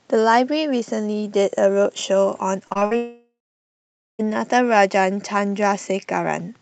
the library recently did a roadshow on Ore and Natarajan Chandrasekaran